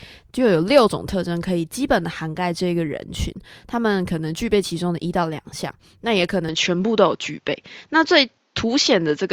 就有六种特征可以基本的涵盖这个人群，他们可能具备其中的一到两项，那也可能全部都有具备，那最凸显的这个